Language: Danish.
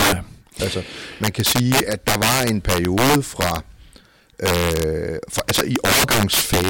Nej. Altså, man kan sige, at der var en periode fra Øh, for, altså i overgangsfasen